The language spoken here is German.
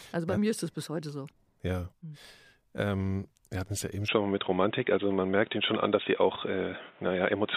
Also bei ja. mir ist das bis heute so. Ja. Mhm. Ähm, wir hatten es ja eben schon mit Romantik, also man merkt ihnen schon an, dass sie auch, äh, naja, emotional